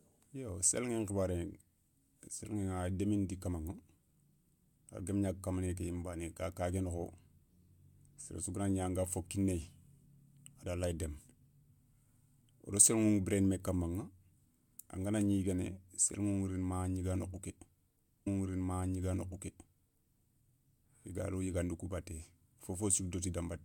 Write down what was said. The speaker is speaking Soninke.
Yo seliηe nxibareηa, seliηe ay demini di kamaηa har gama gna keme. Nke yimme bane ka ke noxo sere sou gana ñi anga fo kineye a da laye démé wo do seliηu ηa bireene me kamaηa angana ñi yiguéné séliηu ηa riini ma a ñiga nokhou ké i gado yigandu ku batté fofo sou ga dotti dan batté